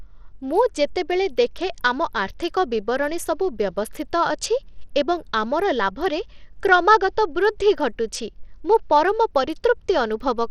ମୁଁ ଯେତେବେଳେ ଦେଖେ ଆମ ଆର୍ଥିକ ବିବରଣୀ ସବୁ ବ୍ୟବସ୍ଥିତ ଅଛି ଏବଂ ଆମର ଲାଭରେ କ୍ରମାଗତ ବୃଦ୍ଧି ଘଟୁଛି, ମୁଁ ପରମ ପରିତୃପ୍ତି ଅନୁଭବ